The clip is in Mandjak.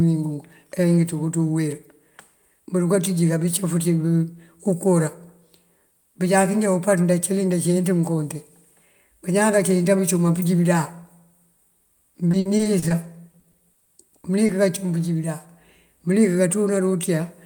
mëwín ngunk ajá ngënţú kënţú ngëwer burukanţíji keecaf ţí unkura bunjákinjá umpaţ ndacëli ndacëli nţankonte. Bañaan kacëli te buncuman pënjibinda binirësa mëlik kacum pënjibinda mëlik kanţar ni unţíya